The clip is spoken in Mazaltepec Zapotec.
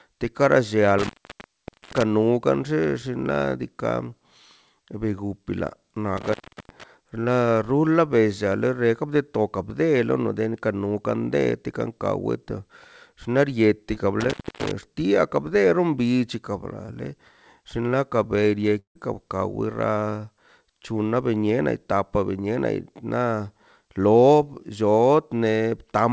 te kara llia no ka xin xinla diikaꞌ guiborpela nakane na rula be lliala rejale to kabde lo do nen kanon nokan nen kande al cahuete xnaꞌ yetega dia kabdernon bich kabrane xnaꞌ la kabriene iteke kan we rra chuna ben yene tapaꞌ benyene na loob llod ne ne tama